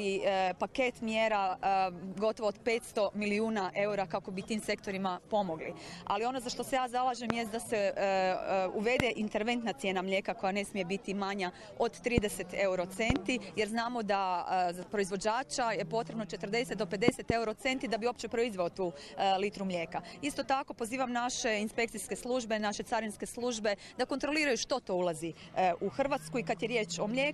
e, paket mjera e, gotovo od 500 milijuna eura kako bi tim sektorima pomogli. Ali ono za što se ja zalažem je da se uvede interventna cijena mlijeka koja ne smije biti manja od 30 euro centi jer znamo da za proizvođača je potrebno 40 do 50 euro centi da bi uopće proizvao tu litru mlijeka. Isto tako pozivam naše inspekcijske službe, naše carinske službe da kontroliraju što to ulazi eh, u Hrvatsku i kad je riječ o mlijeku